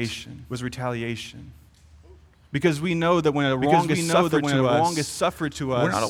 was retaliation because we know that when a wrong is suffered to us,